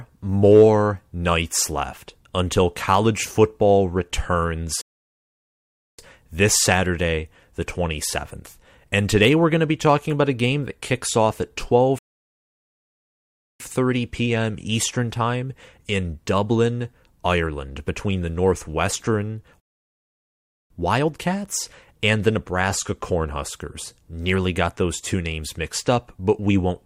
more nights left until college football returns this Saturday, the 27th. And today we're going to be talking about a game that kicks off at 12:30 p.m. Eastern Time in Dublin, Ireland, between the Northwestern Wildcats and the Nebraska Cornhuskers. Nearly got those two names mixed up, but we won't